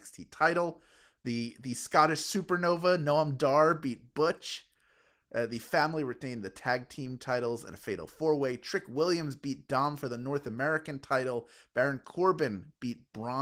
NXT title. The the Scottish Supernova Noam Dar beat Butch. Uh, the family retained the tag team titles in a fatal four way. Trick Williams beat Dom for the North American title. Baron Corbin beat Bron